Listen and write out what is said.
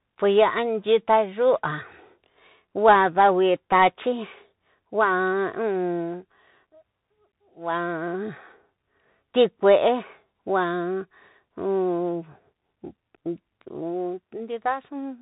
Pues ya'a nyita yu'a, wa'a dawi tatyi wa'a, ti kue'e, wa'a ndi nxu